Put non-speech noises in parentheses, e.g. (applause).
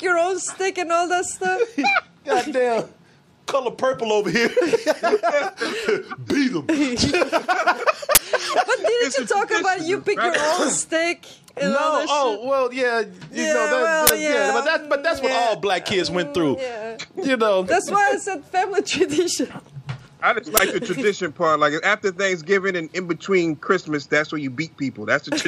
your own stick and all that stuff. (laughs) Goddamn. Color purple over here. Beat them. but didn't it's you talk about you pick right? your own stick? no, oh shit. well, yeah, you yeah, know, that, well, that, yeah. yeah. but that's but that's what all black kids went through. You know, that's why I said family tradition. I just like the (laughs) tradition part. Like after Thanksgiving and in between Christmas, that's when you beat people. That's the